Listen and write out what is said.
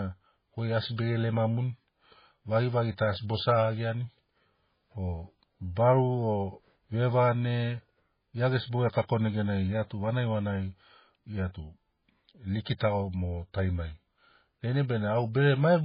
ḡoi asi beḡe lemamuni. Vaḡivaḡi ta asi boseḡagiani o baru o vevane, ḡia ḡesi bovekakoni neganai ḡia tu vanaḡi vanaḡi ḡia tu likitaḡo moḡo tarimari. Dainai bena au bere ma ḡegu